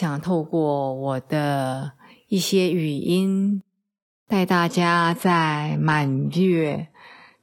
想透过我的一些语音，带大家在满月，